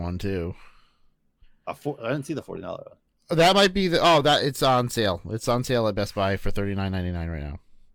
one too. A four, I didn't see the forty dollar one. That might be the oh that it's on sale. It's on sale at Best Buy for thirty nine ninety nine right now.